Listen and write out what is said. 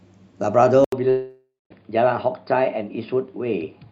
Labrador Villa Jalan Hock Chye and Eastwood Way